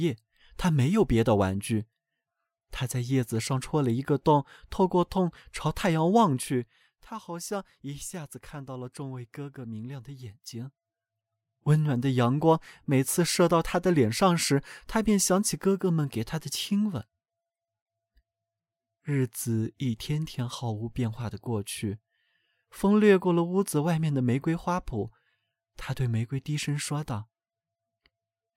叶。她没有别的玩具，她在叶子上戳了一个洞，透过洞朝太阳望去。她好像一下子看到了众位哥哥明亮的眼睛。温暖的阳光每次射到他的脸上时，他便想起哥哥们给他的亲吻。日子一天天毫无变化的过去，风掠过了屋子外面的玫瑰花圃，他对玫瑰低声说道：“